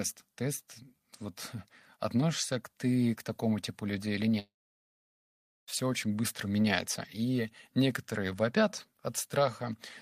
тест. Тест вот относишься к ты к такому типу людей или нет. все очень быстро меняется, и некоторые вопят от страха,